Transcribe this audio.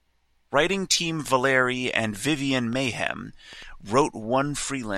Writing team Valerie and Vivian Mayhew wrote one freelance